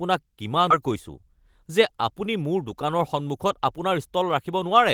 আপোনাক কিমানবাৰ কৈছো যে আপুনি মোৰ দোকানৰ সন্মুখত আপোনাৰ ষ্টল ৰাখিব নোৱাৰে?